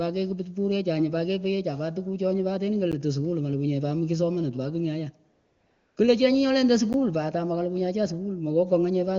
pat kekiturturnyeh chah nyuh pat kepagheeh chah tukuchoh pat kekiturturyeh chah nyu pat kepagheeh chah tukuchih tenah klutuh skull malikunyeh pat mekisomanet pat kigh nyah wechara kleh chih anyih nyolendah skull pat mekalukuh nyeh acha skull mahkokangah nyeh